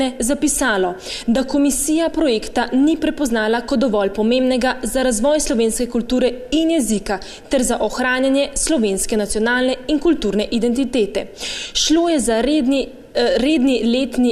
zapisalo, da komisija projekta ni prepoznala kot dovolj pomembnega za razvoj slovenske kulture in jezika ter za ohranjanje slovenske nacionalne in kulturne identitete. Šlo je za redni eh, redni letni